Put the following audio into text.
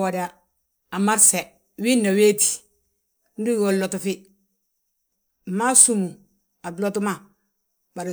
a marse, wiina wéeti. Ndu ugí yaa unlotifi, fmaaf súmmu a bloti ma, bari